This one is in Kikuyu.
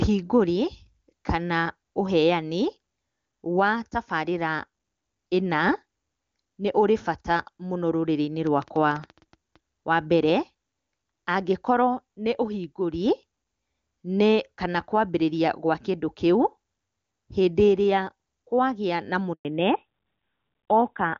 Ũhingũri kana ũheani wa tabarĩra ĩna, nĩ ũrĩ bata mũno rũrĩrĩ-inĩ rwakwa. Wa mbere angĩkorwo nĩ ũhingũri kana kwambĩrĩria gwa kĩndũ kĩu, hĩndĩ ĩrĩa kwagĩa na mũnene, oka